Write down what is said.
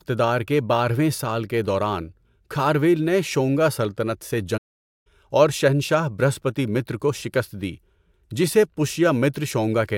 اقتدار کے بارہویں سال کے دوران، کھارویل نے شونگا سلطنت سے جنگ اور شہنشاہ برھسپتی متر کو شکست دی، جسے پشیامتر شونگا کے